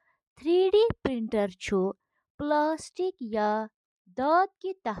toaster چُھ گرمی پٲدٕ کرنہٕ خٲطرٕ بجلی